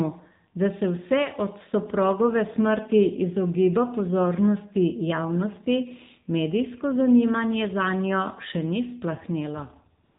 da se vse od soprogove smrti izogiba pozornosti javnosti, medijsko zanimanje zanjo še ni splahnelo.